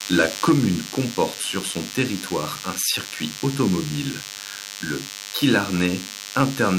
La commune comporte sur son territoire un circuit automobile, le Killarney